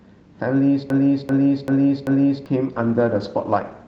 families came under the spotlight